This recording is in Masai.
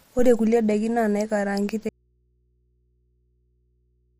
Ore nkulie daiki naikaraang'i te